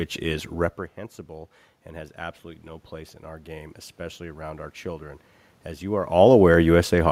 which is reprehensible and has absolutely no place in our game, especially around our children. As you are all aware, USA